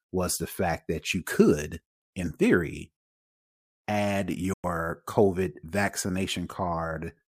was the fact that you could, in theory, add your COVID vaccination card